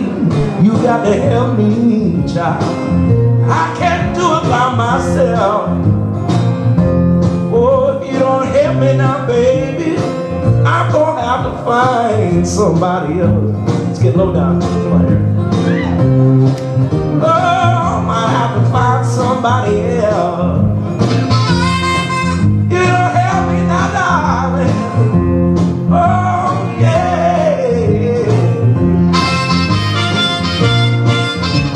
You got to help me, child. I can't do it by myself. Oh, if you don't help me now, baby, I'm gonna have to find somebody else. Let's get low down. Come on here. Oh, I have to find somebody else.